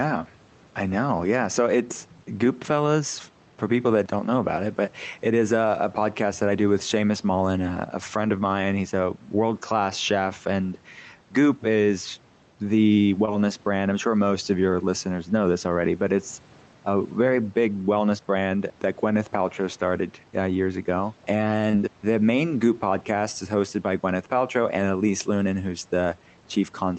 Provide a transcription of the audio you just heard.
Yeah, I know. Yeah. So it's Goop Fellas for people that don't know about it, but it is a, a podcast that I do with Seamus Mullen, a, a friend of mine. He's a world class chef, and Goop is the wellness brand. I'm sure most of your listeners know this already, but it's a very big wellness brand that Gwyneth Paltrow started uh, years ago. And the main Goop podcast is hosted by Gwyneth Paltrow and Elise Loehnen, who's the chief content